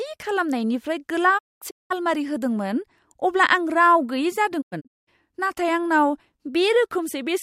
खालामनायनिफ्राय गोलावसिन आलमारि होदोंमोन, अब्ला आं राव गैयै जादोंमोन, नाथाय आंनाव बे रोखोमसे